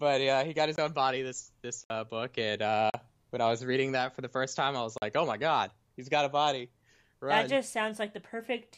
But yeah, he got his own body this this uh, book, and uh, when I was reading that for the first time, I was like, "Oh my god, he's got a body!" Run. That just sounds like the perfect,